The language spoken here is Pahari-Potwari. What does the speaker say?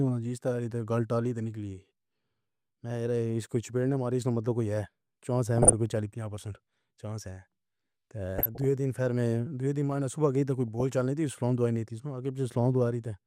نہیں جیتا تو غلطی سے نکلّی۔ میں اس کو چھیڑنے ماری۔ اسموں مطلب ہے چانس ہے۔ میرے کو چالی پچاس پھیسد چانس ہے۔ دوسرے دن پھر میں دن میں صبح گئی تو کوئی بول چلنے تھی اُس فلور پر نہیں تھی تو آگے پیچھے سلام والے تھے۔